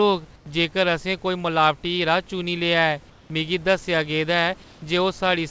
होग जेकर असें कोई मलावटी हीरा चुनी लेआ ऐ। मिगी दस्सेआ गेदा ऐ जे ओह् साढ़ी